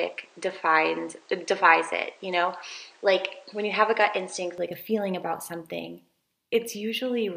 defines defies it, you know? Like when you have a gut instinct, like a feeling about something, it's usually